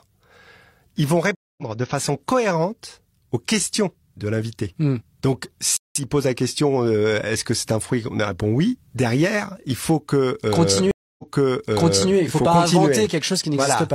ils vont répondre de façon cohérente aux questions de l'invité. Hmm. Donc, s'il pose la question euh, est-ce que c'est un fruit On répond oui. Derrière, il faut que. continuer, il ne faut, pas inventer quelque chose qui n'existe pas.